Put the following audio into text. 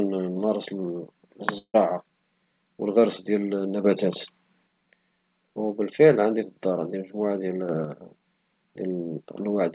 نمارس الزراعة والغرس ديال النباتات وبالفعل عندي في الدار مجموعة ديال أنواع